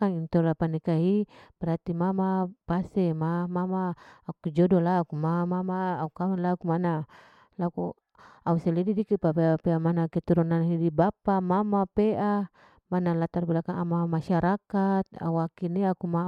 intola paneka hi, berarti ma ma, ma ma aku kesjodo la aku ma ma, au kawin la aku mana, laku au selediki papea mana keterunan bapa, nahedi bapa ma mama pea, mana latar belakang ama masyarakat awakenea kuma